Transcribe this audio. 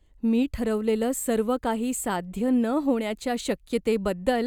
मी ठरवलेलं सर्व काही साध्य न होण्याच्या शक्यतेबद्दल